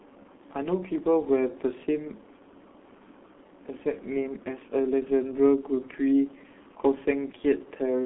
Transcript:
I know People Who Have The same exact name as Alexander Guthrie Koh Seng Kiat